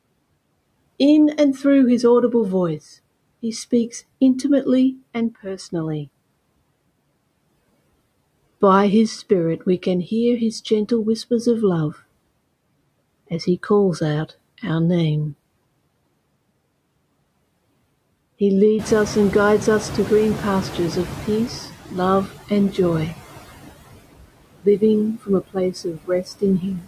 In and through his audible voice, he speaks intimately and personally. By his Spirit, we can hear his gentle whispers of love as he calls out our name. He leads us and guides us to green pastures of peace, love, and joy, living from a place of rest in Him.